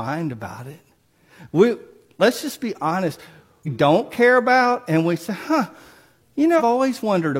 find about it. We, let's just be honest. don't care about, and we say, huh, you know, always wondered